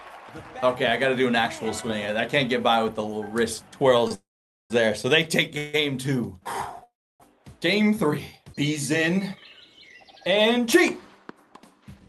Okay, I gotta do an actual swing. I can't get by with the little wrist twirls there. So they take game two. game three. Bees in and cheat.